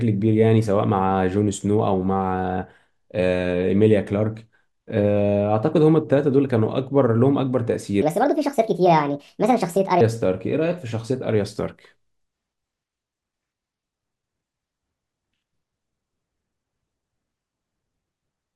كبير يعني سواء مع جون سنو او مع آه، ايميليا كلارك آه، اعتقد هم الثلاثه دول كانوا اكبر لهم اكبر تاثير بس برضو في شخصيات كتيره يعني مثلا شخصيه اريا ستارك ايه رايك في شخصيه اريا ستارك